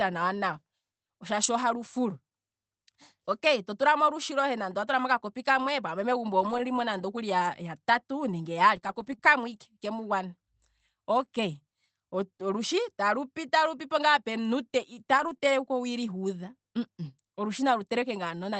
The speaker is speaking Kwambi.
nawa nawa shaashi ohalu fulu, okay, to tulamo olushi lohe nande owa tulamo okakopi kamwe shaashi pamwe megumbo omulimo omundji okakopi kamwe okemu gwana ike, okay, olushi talupi talu pipo ngaa eminute, olushi italu telekwa owili huudha, olushi talupi